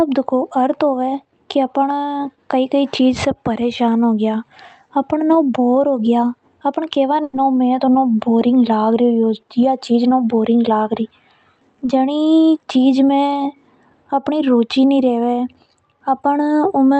शब्द को अर्थ होवे की अपन कई कई चीज से परेशान हो गया अपन नव बोर हो गया। जनी चीज में अपनी रुचि नि रेवे अपन उ चीज